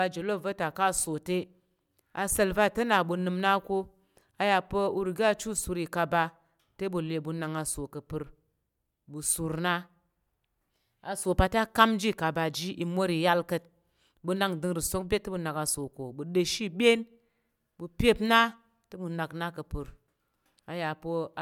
jolove ve tak aso te a sa̱l va̱to na ɓu nəm na ko a ya pa ure ga chit a shir i ka̱ ɓa te ɓu le ɓu nak aso ka pər ɓu sur na a saopate i kang ji i ƙa̱ ɓa ji i mor i yal ka̱t ɓu nak ndəng nruguk byet te ɓu nak a so ko bi da̱shi byen ɓu pye na te ɓu na nak na ka par iya pa